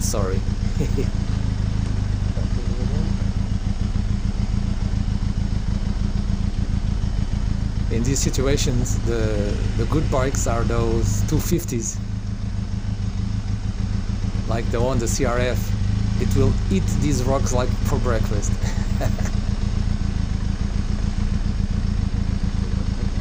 sorry. in these situations the the good bikes are those 250s like the one the CRF it will eat these rocks like for breakfast